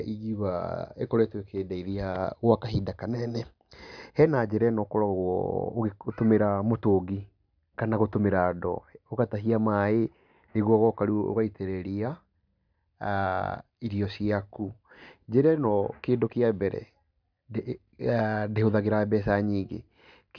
ingiuga ĩkoretwo ĩkĩndeithia gwa kahinda kanene. Hena njĩra ĩno ũkoragwo ũgitũmĩra mũtũngi, kana gũtũumĩra ndoo, ũgatahia maĩĩ nĩguo ũgoka rĩũ ũgaitĩrĩria irio ciaku. Njĩra ĩno kĩndũ kĩa mbere, ndĩhũthagĩra mbeca nyingĩ.